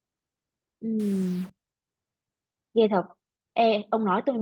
ừ. Ghê thật. Ê, ông nói tôi mới